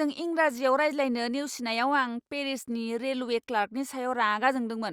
इंराजियाव रायज्लायनो नेवसिनायाव आं पेरिसनि रेलवे क्लार्कनि सायाव रागा जोंदोंमोन!